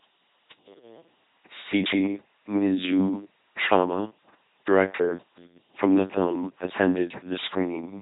Seiji Mizushima, director from the film, attended the screening.